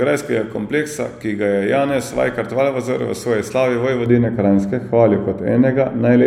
grajskega kompleksa, ki ga je v Janez Vajkard Valvazor v svoji Slavi vojvodine Kranjske hvalil kot enega